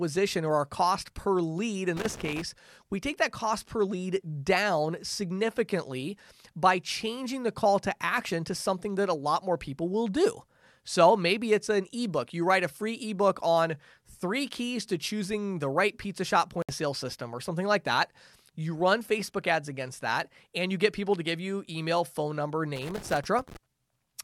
acquisition or our cost per lead in this case, we take that cost per lead down significantly by changing the call to action to something that a lot more people will do. So maybe it's an ebook. You write a free ebook on three keys to choosing the right pizza shop point of sale system or something like that. You run Facebook ads against that and you get people to give you email, phone number, name, etc.